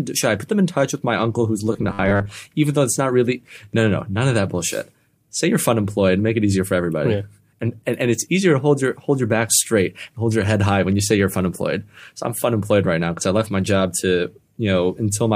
Should I put them in touch with my uncle who's looking to hire, even though it's not really? No, no, no, none of that bullshit. Say you're fun employed. Make it easier for everybody. Yeah. And, and, and it's easier to hold your hold your back straight and hold your head high when you say you're fun employed. So I'm fun employed right now because I left my job to you know until my